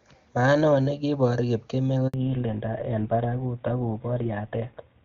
Maat neo nekiboru Kipkemei kokilida eng barakut akobor yatet